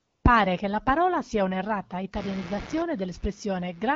Pare che la parola sia un’errata italianizzazione dell’espressione “"gran’t